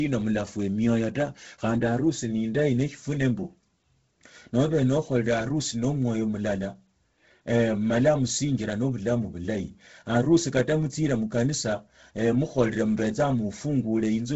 ino mularwa emioye ta, khandi karusi nindahi neshirone mbu nobe nokhoree harusi nomwae mulala mumala musinjira nobulamu bulahi. Harusi kata mutsira mukanisa, mukhorere mubetsa mufunguree inzu,